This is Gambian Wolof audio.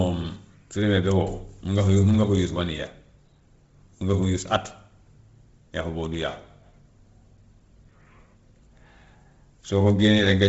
moom su demee ba wow mun nga koo mun nga koo use one year, mun nga koo use at, yàpp boobu du yàqu. Soo ko génnee rek nga